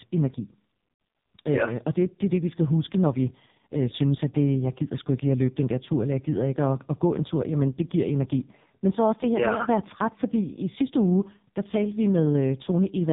energi. Øh, ja. Øh, og det, det er det, vi skal huske, når vi øh, synes, at det, jeg gider sgu ikke lige at løbe den der tur, eller jeg gider ikke at, at gå en tur, jamen det giver energi. Men så også det her ja. med at være træt, fordi i sidste uge, der talte vi med øh, Tony Eva